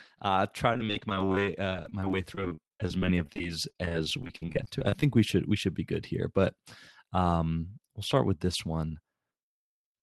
Uh, try to make my way uh, my way through as many of these as we can get to. I think we should we should be good here, but um, we'll start with this one.